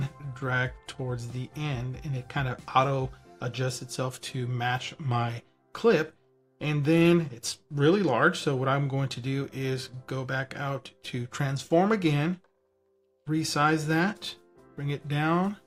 drag towards the end and it kind of auto adjusts itself to match my clip. And then it's really large. So what I'm going to do is go back out to transform again, resize that, bring it down.